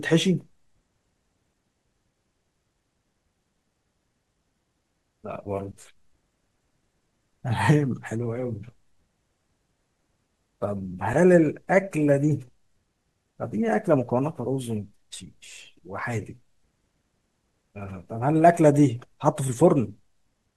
بتتحشي؟ لا برضه تمام حلو أوي طب هل الأكلة دي طب هي أكلة مكوناتها رز ومحشيش وحادق آه. طب هل الأكلة دي بتتحط في الفرن؟